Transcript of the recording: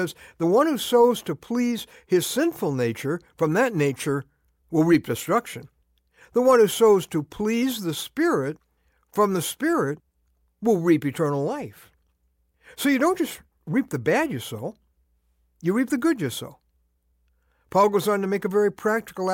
The one who sows to please his sinful nature, from that nature will reap destruction. The one who sows to please the Spirit, from the Spirit will reap eternal life. So you don't just reap the bad you sow, you reap the good you sow. Paul goes on to make a very practical